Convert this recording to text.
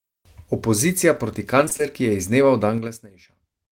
Opozicija proti kanclerki je iz dneva v dan glasnejša.